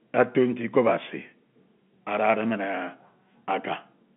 otu nte iko Abasi adade min e aka